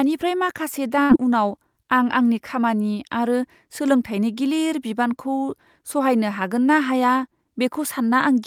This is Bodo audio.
दानिफ्राय माखासे दान उनाव आं आंनि खामानि आरो सोलोंथायनि गिलिर बिबानखौ सहायनो हागोन ना हाया बेखौ सानना आं